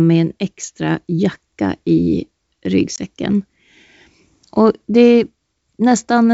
mig en extra jacka i ryggsäcken. Och Det är nästan